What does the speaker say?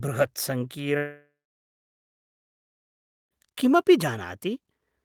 बृहत् सङ्कीर्ण किमपि जानाति